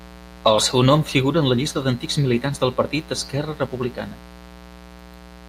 El seu nom figura en la llista d'antics militants del Partit Esquerra Republicana.